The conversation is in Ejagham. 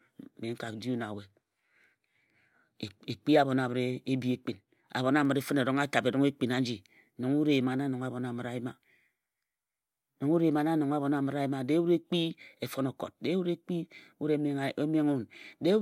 mme n ka du na we. E kpia abhon amine ebi ekpin. Abhon amire erong a tabhe ebi ekpin aji. Nong wut e yima na nong abhon amire a yima. Dee wut e kpii nong e fona okot, de wut e kpii, e fon okot, dee wut e kpii wut e menghe wan dee wut